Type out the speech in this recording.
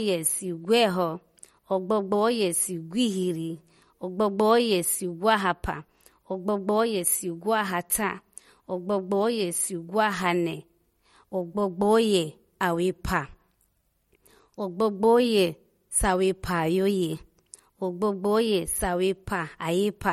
oye sigwowo, ogbogbo oye sigwohiri, ogbogbo oye sigwohapa, ogbogbo oye sigwohata, ogbogbo oye sigwo hane, ogbogbo oye awepa, ogbogbo oye sawepa ayoye, ogbogbo oye sawepa ayeta,